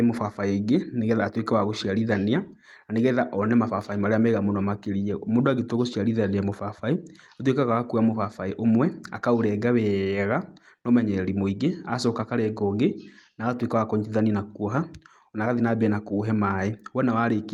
mĩbabaĩ ĩngĩ nĩ getha atŭĩke wa gŭciarithania na nĩgetha one mababaĩ marĩa mega mŭno makĩria . Mŭndŭ angĩtŭa gŭciarithania mŭbabaĩ nĩatŭĩkaga wa kŭoya mŭbabaĩ ŭmwe akaŭrenga wega na ŭmenyereri mŭingĩ agacoka akarenga ŭngĩ na agatŭĩka wa kŭnyitithani ka kŭoha na agathi nambere na kŭŭhe maĩ, wona warĩkia